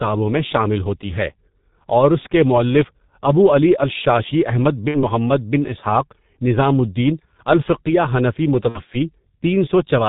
کتابوں میں شامل ہوتى ہے اور اس كے مؤلف ابو على الشاشى احمد محمد بن اسحاق نظام الدين الفقیہ حنفی متوفی تین سو